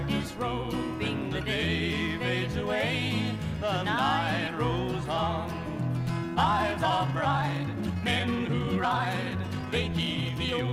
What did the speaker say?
roping, the day fades away, the night.